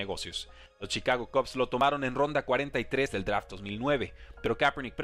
negocios. Los Chicago Cubs lo tomaron en ronda 43 del draft 2009, pero Kaepernick